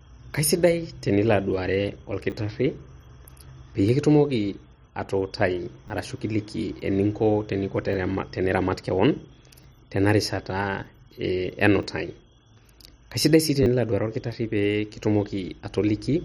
Kaisidai tenilo aduare olkitarri, peyie kitumoki atuutai arashu kiliki eningo teniramat kewon tenarishata eeh enutai. Kaisidai sii tenilo aduare olkitarri pee kitumoki atoliki